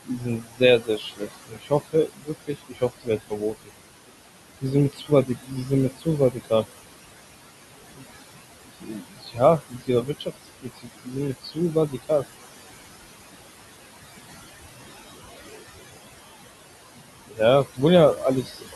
die sind sehr, sehr schlecht. Und ich hoffe, wirklich, ich hoffe, die werden verboten. Die sind mir zu radikal, die sind mir zu radikal. Die, ja, mit ihrer Wirtschaftspolitik, die sind mir zu radikal. Ja, die wollen ja alles auf